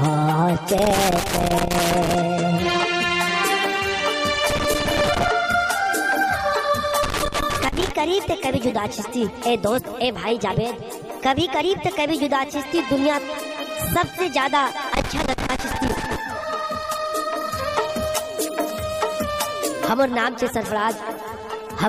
होचेते कभी करीब ते कभी जुदा चिश्ती ए दोस्त ए भाई जावेद कभी करीब तो कभी जुदा चिश्ती दुनिया सबसे ज्यादा अच्छा लड़का चिश्ती हमर नाम छे सरफराज